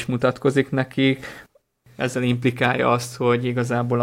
mutatkozik neki, ezzel implikálja azt, hogy igazából